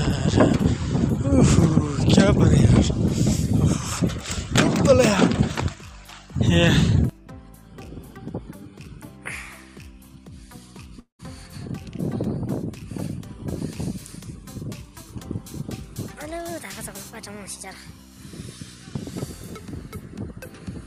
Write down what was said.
क्या बने यार Halo, dah kasar pasal macam mana sih cara?